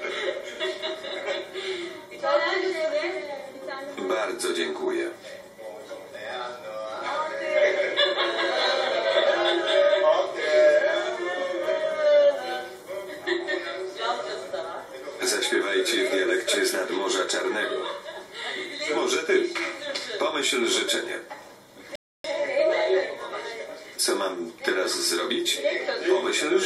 Bardzo dziękuję. Zaśpiewajcie w dialekcie z nadu. myśl życzenie. Co mam teraz zrobić? Pomyśl